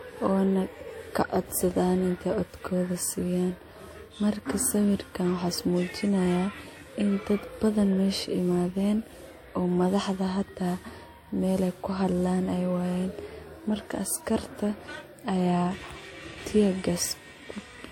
oo kacodsadhan cotkodha inay siyan. Marka sawirka waxas mujinaya in daad badhan meesha imadheen oo madaxda hata meel ay kuhadlaan ay wayeen marka askarta aya tear gas kusubinyoso